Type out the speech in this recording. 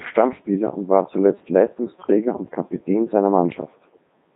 Stammspieler und war zuletzt Leistungsträger und Kapitän seiner Mannschaft.